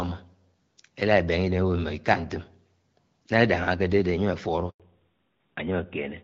elá ebénge idem ewo iwiká ntoom. Ñañga-kede ade anyem áfọlo añyém